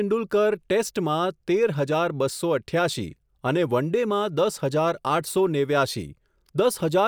તેંડુલકર ટેસ્ટમાં, તેર હઝાર બસ્સો અઠ્યાશી, અને વન ડે માં દસ હઝાર આઠસો નેવ્યાશી, દસ હઝાર